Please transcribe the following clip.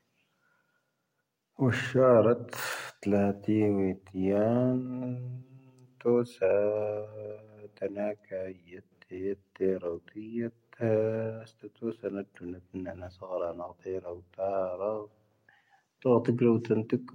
ⵓⵙⵀⴰⵔⴻⵜ ⵜⵍāⵜⵉ ⵡⵉⴷⵢāⵏ ⵜoⵙⴰ ⵜⴰⵏⴰ ⴽⴰⵢⵢⴰⵜⵉⵜⵉⵔoⵜⵉⵢⴰⵜā. ⵙⵀⵜⵓⵜoⵙⴰ ⵏⴰⵜⵓⵏⵉⵜ ⵏⴰⵏⴰ ⵙⴳⴰⵔⴰ ⵏāⵜⵉⵔoⵜāⵔā. ⵜⴰⵡⵜⵉ ⴳⵔoⵜⵉⵏ